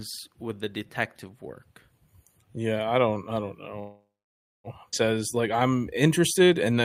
with the detective work. Yeah, I don't I don't know. says like I'm interested and